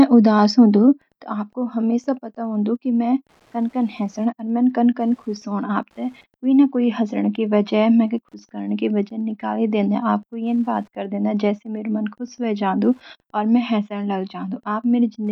उदास हों दु त आपके हमेशा पता हों दु कि मैंन कन के हेसन और कन के खुश हों न। आप्ते कोई न कोई हसन की वजह मै ते खुश करण की वजह निकाली ही दे दे। आप कोई येन बात करी देन्द जैसी मेरू मन खुश वाई जां दु और मैं खुश वाई जांदू आप मेरी जिंदगी